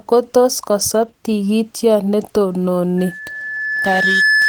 kotus kosop tigitiot netononi taritiet